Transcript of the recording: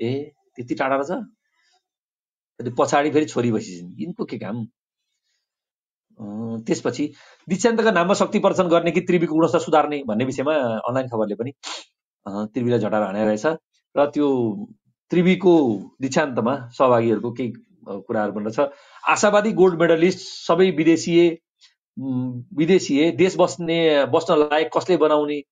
ए त्यति टाढा रहेछ अनि पछाडि फेरि छोरी बसिन्छन् यिनको के काम त्यसपछि दीक्षान्तका नाममा शक्ति प्रदर्शन गर्ने कि त्रिवीको गुणस्तर सुधार्ने भन्ने विषयमा अनलाइन खबरले पनि त्रिवीलाई झटाएर हाने रहेछ र त्यो त्रिवीको दीक्षान्तमा सहभागीहरूको केही कुराहरू भनेर छ आशावादी गोल्ड मेडलिस्ट सबै विदेशी विदेशी देश बस्ने बस्न लायक कसले बनाउने